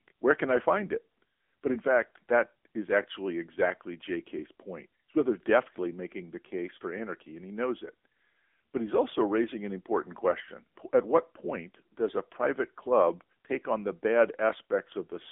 where can I find it? But in fact, that is actually exactly J.K.'s point. He's rather deftly making the case for anarchy, and he knows it. But he's also raising an important question. At what point does a private club take on the bad aspects of the